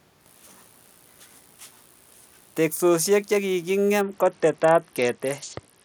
teksoshek chikikingem kotetat ketech